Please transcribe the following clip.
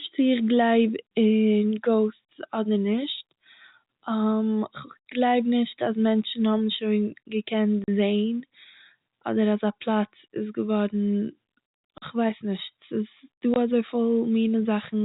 נישט צו איך גלייב אין גאוסטס אדער נישט, איך גלייב נישט אז מענטשן האבן שוין געקענט זעהן אדער אז א פלאץ איז געווארן - איך ווייס נישט, ס'איז דא אזויפיל מיני זאכן